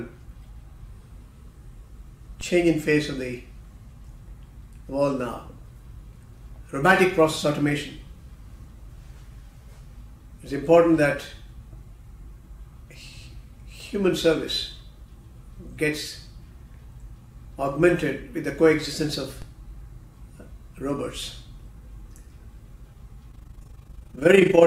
changing face of the world now. Robotic process automation. It's important that human service gets augmented with the coexistence of robots. Very important